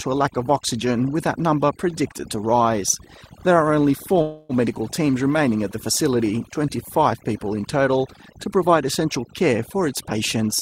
to a lack of oxygen, with that number predicted to rise. There are only four medical teams remaining at the facility, 25 people in total, to provide essential care for its patients.